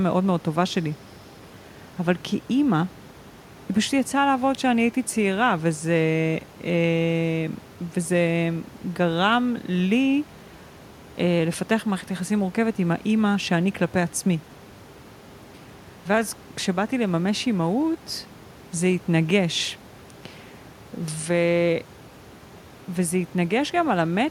מאוד מאוד טובה שלי. אבל כאימא, היא פשוט יצאה לעבוד כשאני הייתי צעירה, וזה, אה, וזה גרם לי אה, לפתח מערכת יחסים מורכבת עם האימא שאני כלפי עצמי. ואז כשבאתי לממש אימהות, זה התנגש. ו... וזה התנגש גם על המתח